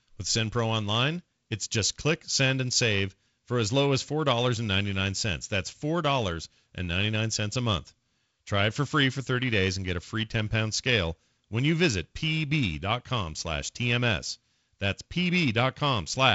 With SendPro Online, it's just click, send, and save for as low as $4.99. That's $4.99 a month. Try it for free for 30 days and get a free 10-pound scale when you visit pb.com slash TMS. That's pb.com slash